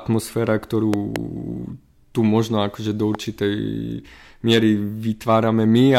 atmosféra, ktorú tu možno akože do určitej miery vytvárame my,